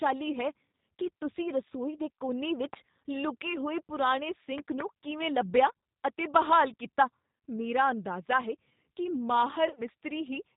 ਹੈ ਕੀ ਤੁਸੀਂ ਰਸੋਈ ਦੇ ਕੋਨੇ ਵਿੱਚ ਲੁਕੇ ਹੋਏ ਪੁਰਾਣੇ ਸਿੰਕ ਨੂੰ ਕਿਵੇਂ ਲੱਭਿਆ ਅਤੇ ਬਹਾਲ ਕੀਤਾ। ਮੇਰਾ ਅੰਦਾਜ਼ਾ ਹੈ ਕੀ ਮਾਹਰ ਮਿਸਤਰੀ ਹੀ